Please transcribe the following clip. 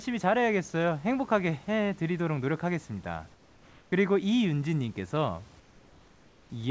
열심히 잘해야겠어요. 행복하게 해드리도록 노력하겠습니다. 그리고 이윤진님께서